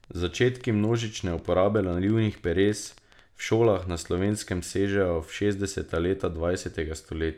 Začetki množične uporabe nalivnih peres v šolah na Slovenskem sežejo v šestdeseta leta dvajsetega stoletja.